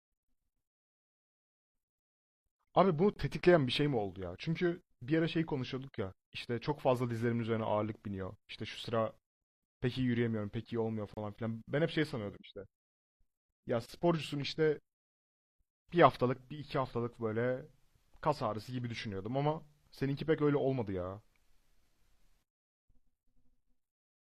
Abi bunu tetikleyen bir şey mi oldu ya? Çünkü bir ara şey konuşuyorduk ya. İşte çok fazla dizlerimin üzerine ağırlık biniyor. İşte şu sıra pek iyi yürüyemiyorum, pek iyi olmuyor falan filan. Ben hep şey sanıyordum işte. Ya sporcusun işte bir haftalık, bir iki haftalık böyle kas ağrısı gibi düşünüyordum ama seninki pek öyle olmadı ya.